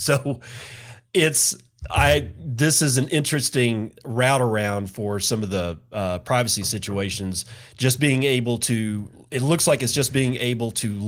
so it's I this is an interesting route around for some of the uh, privacy situations. Just being able to it looks like it's just being able to